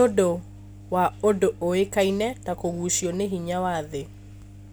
nĩũndũ wa ũndũ ũĩkaine ta kugucio nĩ hinya wa thĩ